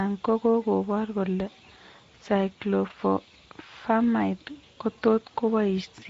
kokokobor kole cyclophosphamide kotot koboisie